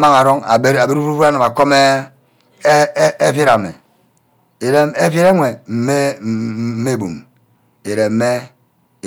amang arong, abere ovud-ovud atom evid ame, irem evid ewe mme bum, ireme